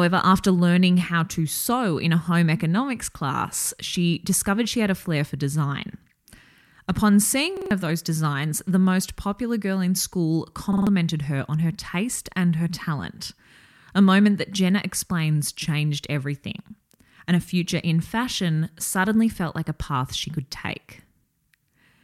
However, after learning how to sew in a home economics class, she discovered she had a flair for design. Upon seeing one of those designs, the most popular girl in school complimented her on her taste and her talent. A moment that Jenna explains changed everything, and a future in fashion suddenly felt like a path she could take.